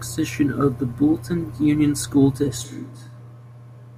jurisdiction of the Buellton Union School District.